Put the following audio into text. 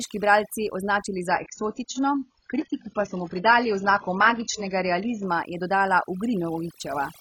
bralci označili za eksotično, kritiki pa so mu pridali oznako magičnega realizma, je dodala Ugrinovićeva.